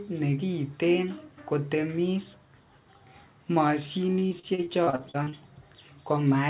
nekiten kotemis moshinishe choton komai